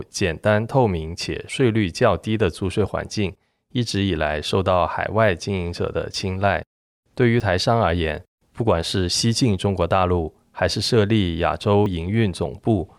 简单透明且税率较低的租税环境，一直以来受到海外经营者的青睐。对于台商而言，不管是西进中国大陆，还是设立亚洲营运总部，